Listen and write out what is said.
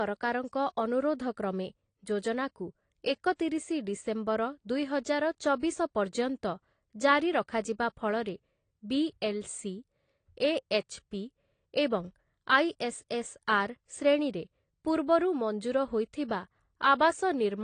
ସରକାରଙ୍କ ଅନୁରୋଧ କ୍ରମେ ଯୋଜନାକୁ ଏକତିରିଶି ଡିସେମ୍ବର ଦୁଇହଜାର ଚବିଶ ପର୍ଯ୍ୟନ୍ତ ଜାରି ରଖାଯିବା ଫଳରେ ବି.ଏଲ୍‌.ସି, ଏ.ଏଚ୍‌.ପି. ଏବଂ ଆଇ.ଏସ୍‌.ଏସ୍‌.ଆର୍. ଶ୍ରେଣୀରେ ପୂର୍ବରୁ ମଞ୍ଜୁର ହୋଇଥିବା ଆବାସ ନିର୍ମାଣ